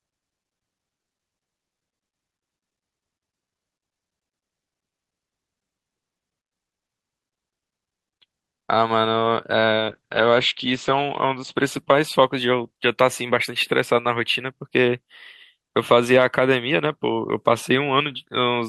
Ah, mano, é, eu acho que isso é um, é um dos principais focos de eu já estar, assim, bastante estressado na rotina, porque eu fazia academia, né? Pô, eu passei um ano, de- uns